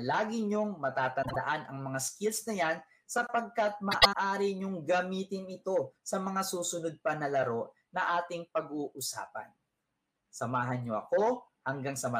lagi niyong matatandaan ang mga skills na yan sapagkat maaari niyong gamitin ito sa mga susunod pa na laro na ating pag-uusapan. Samahan niyo ako hanggang sa